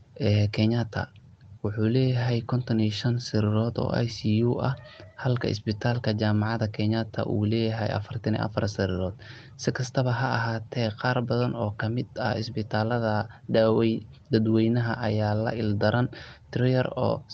ee kenyaatta wuxu leeyahay kontoon iyo shaan sarirto oo ICU ah halka isbitaalka jamaacad kenyaatta uleyaha afaartaan iyo afaar sarirod si kasta haahatee qaar baadan oo isbitalha daad weynaha aya laiildaran tiiro yaar